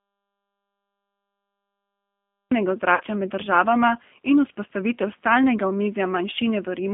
pozitivnega ozračja med državama in vzpostavitev stalnega omizja manjšine v Rimu